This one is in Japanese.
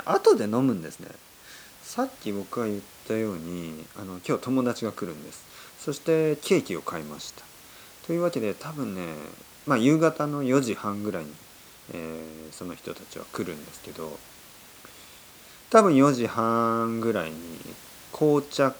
後で飲むんですねさっき僕が言ったようにあの今日友達が来るんですそしてケーキを買いましたというわけで多分ねまあ夕方の4時半ぐらいに、えー、その人たちは来るんですけど多分4時半ぐらいに紅茶